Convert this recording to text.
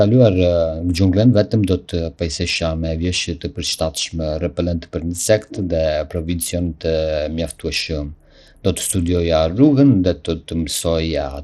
kaluar xhunglën vetëm, do të pajisesha me veshje të përshtatshme, repelent për insekte dhe provizione të mjaftueshme. Do të studioja rrugën dhe do të mësoja